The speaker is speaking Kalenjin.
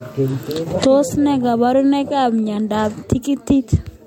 Tos ne kaborunoik ab mnyendo ab tikiti.